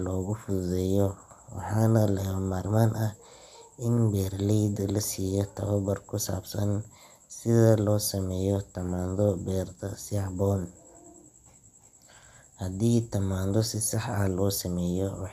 loogu fududeeyo. Waxaa lagama maarmaan ah in beeraleyda la siiyo tababar ku saabsan sida loo sameeyo tamandho berta si habboon. Haddii tamandho si sax ah loo sameeyo,